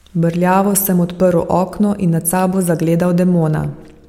Brljavo sem odprl oko in nad sabo zagledal demona.